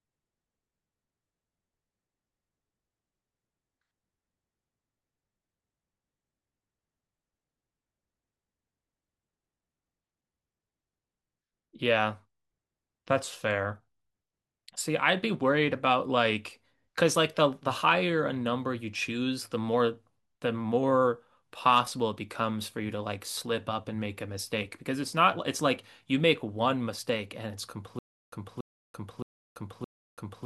Yeah, that's fair. See, I'd be worried about like, because like the the higher a number you choose, the more the more possible it becomes for you to like slip up and make a mistake. Because it's not, it's like you make one mistake and it's completely stipulation